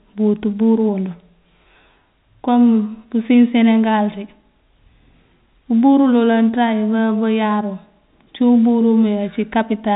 bëwëţ ubúrú wuŋ duŋ. Kom pësiyën senegal ţí, ubúrú uloolan ţañ wí bayaar wuŋ. Cíwun ubúrú wí mewí ací kapital,